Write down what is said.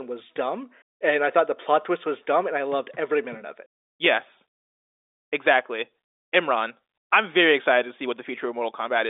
was dumb, and I thought the plot twist was dumb, and I loved every minute of it. Yes, exactly. Imran, I'm very excited to see what the future of Mortal Kombat